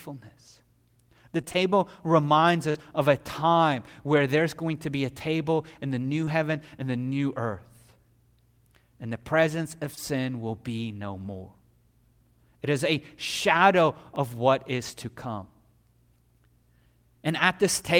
faithfulness. The table reminds us of a time where there's going to be a table in the new heaven and the new earth and the presence of sin will be no more. It is a shadow of what is to come. And at this